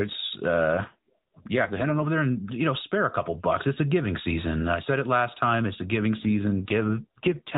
It's uh, yeah, head on over there and you know spare a couple bucks. It's a giving season. I said it last time. It's a giving season. Give give ten